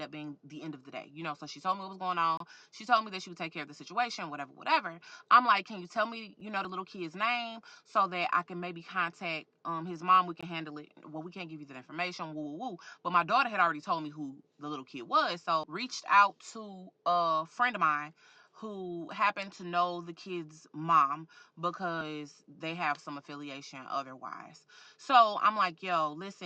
up being the end of the day, you know. So she told me what was going on. She told me that she would take care of the situation, whatever, whatever. I'm like, can you tell me, you know, the little kid's name so that I can maybe contact um his mom? We can handle it. Well, we can't give you that information. Woo, woo, woo. But my daughter had already told me who the little kid was. So reached out to a friend of mine who happen to know the kid's mom because they have some affiliation otherwise. So I'm like, yo, listen,